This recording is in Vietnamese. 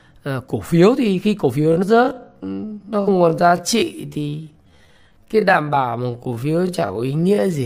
uh, cổ phiếu thì khi cổ phiếu nó rớt nó không còn giá trị thì cái đảm bảo bằng cổ phiếu chẳng có ý nghĩa gì.